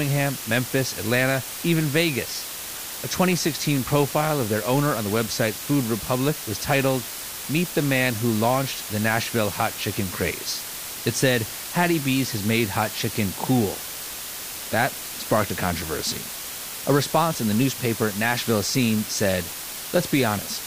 Birmingham, Memphis, Atlanta, even Vegas. A 2016 profile of their owner on the website Food Republic was titled, Meet the Man Who Launched the Nashville Hot Chicken Craze. It said, Hattie B's has made hot chicken cool. That sparked a controversy. A response in the newspaper Nashville Scene said, Let's be honest.